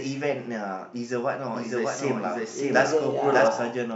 event ya is a what know is the same lah just corporate or sergeant loh